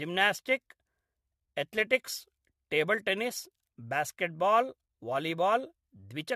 gymnastic, athletics, table tennis, basketball, volleyball,